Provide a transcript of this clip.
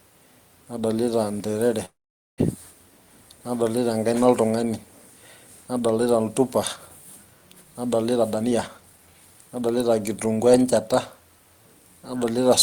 nadolita interere nadolita enkaina oltung'ani nadolita oltupa nadolita daniyia nadolita kitunguu enchata nadolita